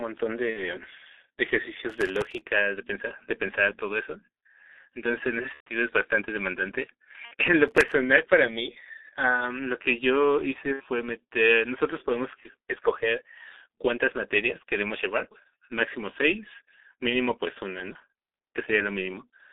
montón de, de ejercicios de lógica, de pensar, de pensar todo eso. Entonces, en ese sentido es bastante demandante. En lo personal, para mí, am, lo que yo hice fue meter, nosotros podemos que- escoger cuántas materias queremos llevar, máximo seis, mínimo pues una, ¿no? Que sería lo mínimo.